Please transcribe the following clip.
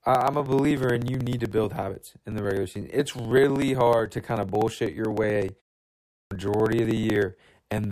I'm a believer and you need to build habits in the regular season. It's really hard to kind of bullshit your way majority of the year and